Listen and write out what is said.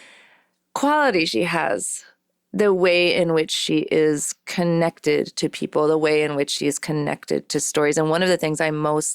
quality she has the way in which she is connected to people, the way in which she is connected to stories. And one of the things I most